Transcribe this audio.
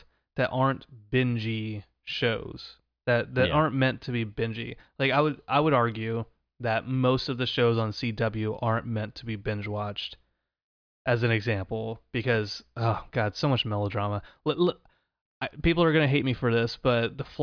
that aren't bingey shows that that yeah. aren't meant to be bingey. Like I would I would argue that most of the shows on CW aren't meant to be binge watched as an example because oh god, so much melodrama. L- l- I, people are gonna hate me for this, but The